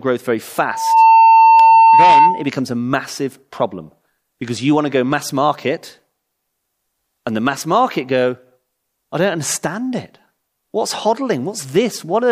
growth very fast. Then it becomes a massive problem because you want to go mass market, and the mass market go, I don't understand it. What's hodling? What's this? What